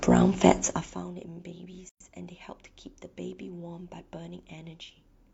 brown fats are found in babies and they help to keep the baby warm by burning energy